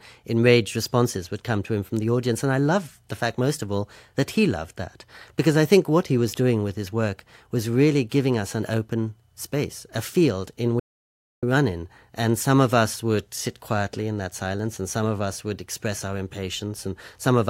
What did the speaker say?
enraged responses would come to him from the audience. And I love the fact, most of all, that he loved that, because I think what he was doing with his work was really giving us an open space, a field in to run in. And some of us would sit quietly in that silence, and some of us would express our impatience, and some of